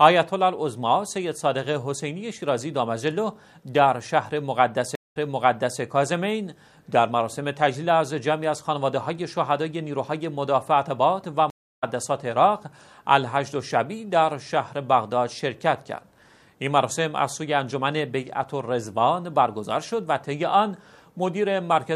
آیت الله العظما سید صادق حسینی شیرازی دامجلو در شهر مقدس کازمین در مراسم تجلیل از جمعی از خانواده های شهدای نیروهای مدافع و مقدسات عراق الهجد و شبی در شهر بغداد شرکت کرد این مراسم از سوی انجمن بیعت و رزوان برگزار شد و طی آن مدیر مرکز